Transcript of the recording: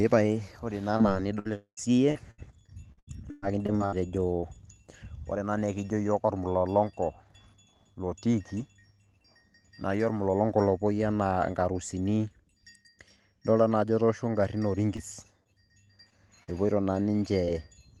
Epae ore naa enidolita siyie, na kidim atejo ore ena na akijo yiook olmulolonko lotiiki, nai olmulolonko lopoi enaa enkarusini, dolta naa ajo etoosho orinkis. Epoito na ninche